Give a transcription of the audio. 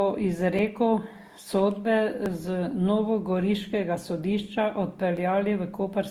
izreku sodbe z novogoriškega sodišča odpeljali v koprski